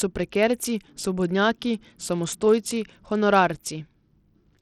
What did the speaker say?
so prekerci, svobodnjaki, samostojci, honorarci.